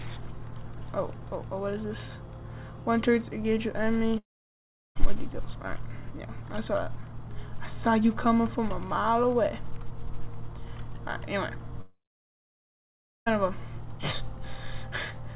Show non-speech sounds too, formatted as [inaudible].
Oh, oh, oh, what is this? One turns engage with enemy. for more details. Alright, yeah, I saw that. I saw you coming from a mile away. Uh, anyway. ton of them. [laughs]